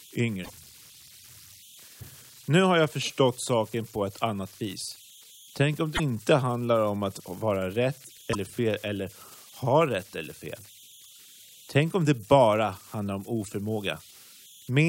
yngre. Nu har jag förstått saken på ett annat vis. Tänk om inte handlar om att vara rätt eller fel eller ha rätt eller fel. Tänk om det bara handlar om oförmåga. Min